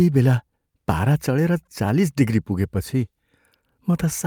बेला पारा चढेर चालिस डिग्री पुगेपछि म त